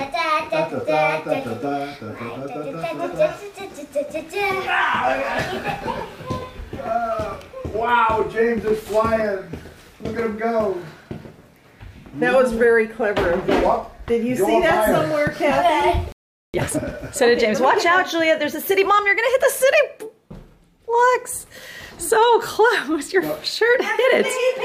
uh, wow, James is flying. Look at him go. That was very clever. Did you you see that somewhere, Kathy? yes. So did James. Watch out, Julia. There's a city. Mom, you're going to hit the Citi Blocks. So close. Your shirt hit it. Maybe